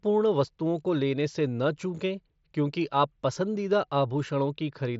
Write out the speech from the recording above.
वस्तुओं को लेने से न चूकें क्योंकि आप पसंदीदा आभूषणों की